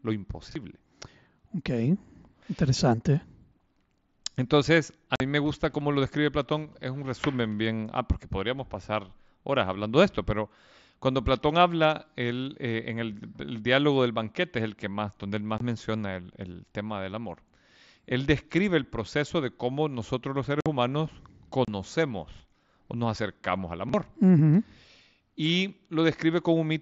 lo imposible. Ok, interesante. Entonces, a mí me gusta cómo lo describe Platón, es un resumen bien, ah, porque podríamos pasar horas hablando de esto, pero cuando Platón habla, él, eh, en el, diálogo del banquete es el que más, donde él más menciona el tema del amor. Él describe el proceso de cómo nosotros los seres humanos conocemos nos acercamos al amor. Y lo describe como un